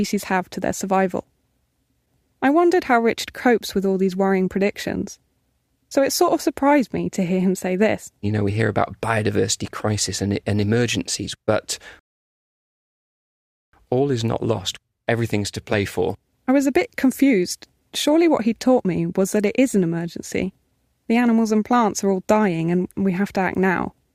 species have to their survival. I wondered how Richard copes with all these worrying predictions. So it sort of surprised me to hear him say this. You know, we hear about biodiversity crisis and, and emergencies, but all is not lost. Everything's to play for. I was a bit confused. Surely what he taught me was that it is an emergency. The animals and plants are all dying and we have to act now.